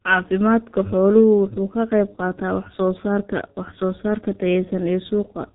Caafimaadka xooluhu waxa uu ka qayb qaataa wax soo saarka wax soo saarka tayaysan ee suuqa.